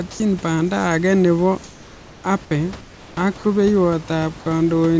panda agei nebo Abe ak rubeiwot ap kandoindet